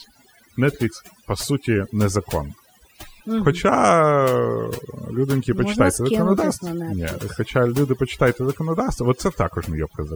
Netflix, по суті, незаконно. Mm-hmm. Хоча людоньки почитайте законодавство. На Ні, Хоча люди почитайте законодавство, оце також не йобка